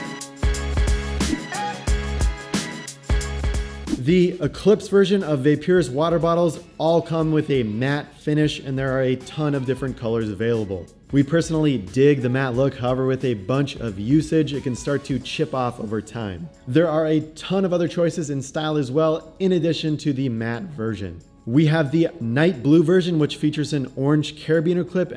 The Eclipse version of Vapur's water bottles all come with a matte finish and there are a ton of different colors available. We personally dig the matte look, however with a bunch of usage, it can start to chip off over time. There are a ton of other choices in style as well, in addition to the matte version. We have the night blue version, which features an orange carabiner clip,